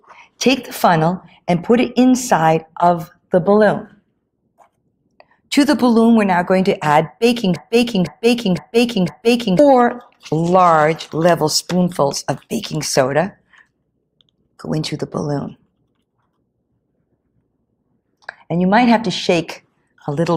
Take the funnel and put it inside of the balloon. To the balloon, we're now going to add baking Four large level spoonfuls of baking soda go into the balloon. And you might have to shake a little